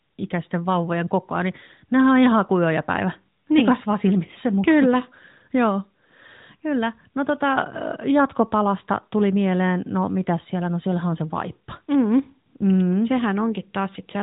ikäisten vauvojen kokoa, niin nämä on ihan kujoja päivä. Se niin. kasvaa silmissä se muksu. Kyllä. Joo. Kyllä. No tota, jatkopalasta tuli mieleen, no mitä siellä, no siellähän on se vaippa. Mm-hmm. Mm. Mm. Sehän onkin taas sitten